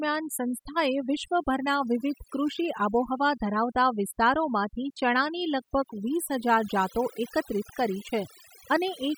દરમિયાન, સંસ્થાએ વિશ્વભરના વિવિધ કૃષિ આબોહવા ધરાવતા વિસ્તારોમાંથી ચણાની લગભગ વીસ હજાર જાતો એકત્રિત કરી છે અને એક